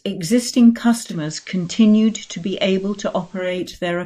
existing customers continued to be able to operate their